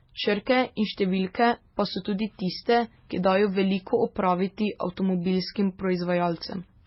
Črke in številke pa so tudi tiste, ki dajo veliko opraviti avtomobilskim proizvajalcem.